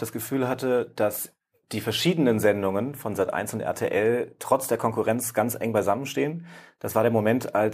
das Gefühl hatte, dass die verschiedenen Sendungen von Sat1 und RTL trotz der Konkurrenz ganz eng beisammenstehen. Das war der Moment,